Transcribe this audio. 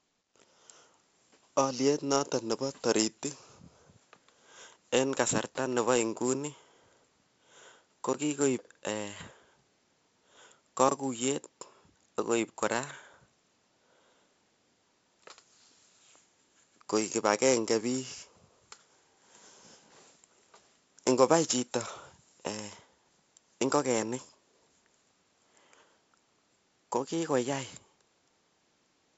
olyeet noton nebo toritik en kasarta nebo inguni ko kigoib eeh koguyeet koib koraa koek kibagenge biik, ngobai chito eeh ngogenik kokigoyaai